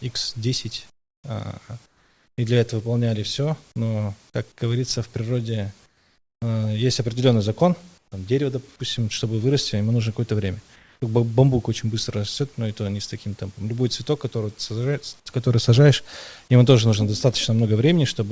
x10, а, и для этого выполняли все, но, как говорится, в природе а, есть определенный закон, там дерево, допустим, чтобы вырасти, ему нужно какое-то время. Только бамбук очень быстро растет, но и то не с таким темпом. Любой цветок, который, сажаешь, который сажаешь, ему тоже нужно достаточно много времени, чтобы